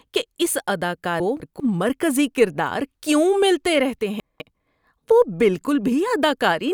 کہ اس اداکار کو مرکزی کردار کیوں ملتے رہتے ہیں۔ وہ بالکل بھی اداکاری